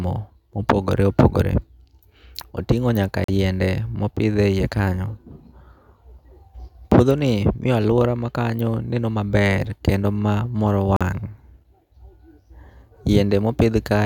mopogore opogore. Oting'o nyaka yiende mopidhe iye kanyo. Puodho ni miyo alwora ma kanyo neno maber kendo ma moro wang'. Yiende mopidh kae